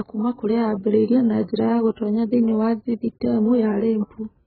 kuuma kũrĩa yambĩrĩrie na njĩra ya gũtoonya thĩinĩ wa thithitemu ya lymph.